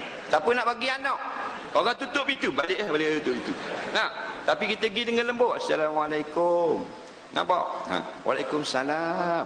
Siapa nak bagi anak? Orang tutup itu? Balik eh, balik lah tutup itu. Nah, Tapi kita pergi dengan lembut. Assalamualaikum. Nampak? Ha. Waalaikumsalam.